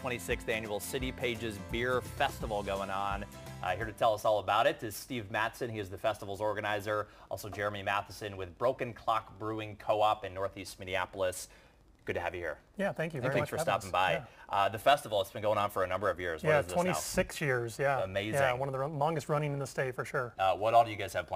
26th annual City Pages Beer Festival going on. Uh, here to tell us all about it is Steve Matson. He is the festival's organizer. Also Jeremy Matheson with Broken Clock Brewing Co-op in Northeast Minneapolis. Good to have you here. Yeah, thank you very Thanks much. for stopping us. by. Yeah. Uh, the festival, it's been going on for a number of years. yeah, 26 years, yeah. Amazing. Yeah, one of the longest running in the state for sure. Uh, what all do you guys have